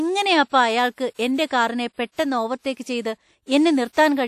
എങ്ങനെയാപ്പാ അയാൾക്ക് എന്‍റെ കാറിനെ പെട്ടെന്ന് ഓവർടേക്ക് ചെയ്ത് എന്നെ നിര്‍ത്താന്‍